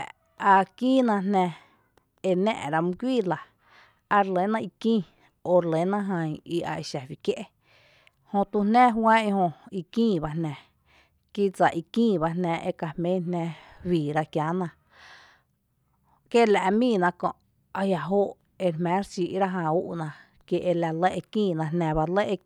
á kïïna jnⱥ e nⱥⱥ’rá mý guíi la á relýna i kïï o relýná jan i a exa fí kié’, jötu jnⱥ juán’n jö i kïÏ bá jnⱥ kí dsa, kïÏ bá jnⱥ i ka jmén jnⱥ juiira kiäná, kiela’ míina kö’ ajia’ jóo’ ere jmⱥ’ rexí’ra jan úu’ná kíe la lɇ ekïïna jnⱥ bá lɇ e